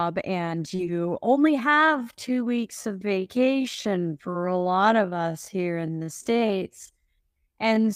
and you only have two weeks of vacation for a lot of us here in the States. And